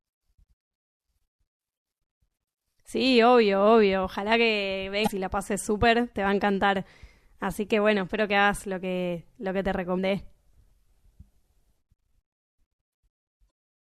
Sí, obvio, obvio, ojalá que vengas y la pases súper, te va a encantar. Así que bueno, espero que hagas lo que, lo que te recomendé.